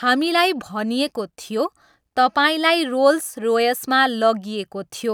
हामीलाई भनिएको थियो, तपाईँलाई रोल्स रोयसमा लागिएको थियो।